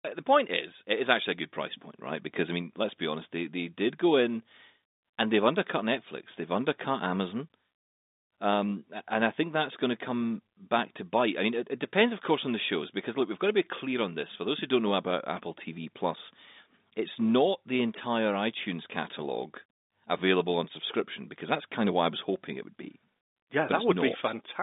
Uh, the point is, it is actually a good price point, right? Because I mean, let's be honest, they they did go in and they've undercut Netflix, they've undercut Amazon. Um, and I think that's going to come back to bite. I mean, it, it, depends, of course, on the shows because look, we've got to be clear on this. For those who don't know about Apple TV Plus, it's not the entire iTunes catalog available on subscription because that's kind of what I was hoping it would be. Yeah, but that would not. be fantastic.